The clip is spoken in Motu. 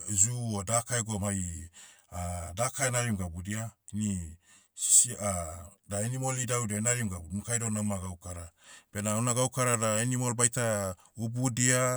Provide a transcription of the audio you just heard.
zoo o daka egoum hai, daka enarim gabudia, ini, sisi- da animal idauida enarim gabun, unukai doh nama gaukara. Bena ona gaukara da animal baita, ubudia,